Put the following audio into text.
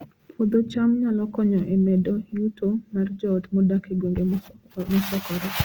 Puodho cham nyalo konyo e medo yuto mar joot modak e gwenge mosokore